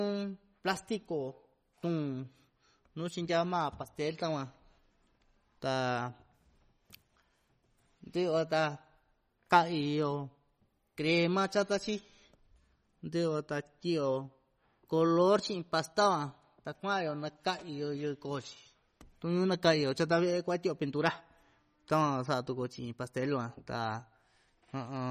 plastico tuun nuu chindyaa maa pastel takuan ta ndɨꞌɨ van ta kaꞌyɨ‑yo crema chata‑chi ndɨꞌɨ van ta tyiꞌi‑o color chiꞌin pasta van ta kuaꞌa‑yo nakaꞌyɨ‑yo yɨkɨ koo‑chi tukuñu nakaꞌyɨ‑yo chata veꞌe kuaꞌa tyiꞌi‑yo pintura takuan saꞌa tuku‑yo chiꞌin pastel van ta